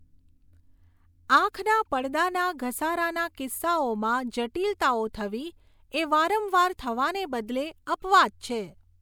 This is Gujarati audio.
આંખના પડદાના ઘસારાના કિસ્સાઓમાં જટિલતાઓ થવી એ વારંવાર થવાને બદલે અપવાદ છે.